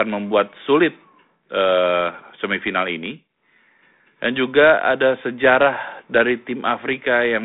membuat sulit uh, semifinal ini. Dan juga ada sejarah dari tim Afrika yang